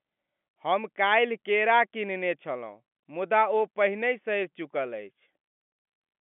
हम काल्हि केरा कीनने छलहुँ मुदा ओ पहिनही सड़ि चुकल अछि।